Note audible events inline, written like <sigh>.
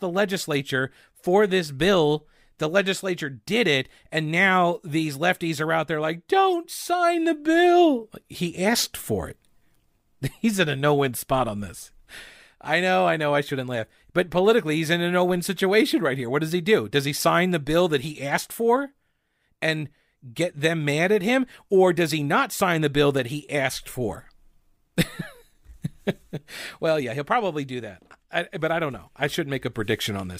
the legislature for this bill the legislature did it, and now these lefties are out there like, don't sign the bill. He asked for it. <laughs> He's in a no win spot on this. I know, I know, I shouldn't laugh. But politically, he's in a no win situation right here. What does he do? Does he sign the bill that he asked for and get them mad at him? Or does he not sign the bill that he asked for? <laughs> well, yeah, he'll probably do that. I, but I don't know. I should not make a prediction on this.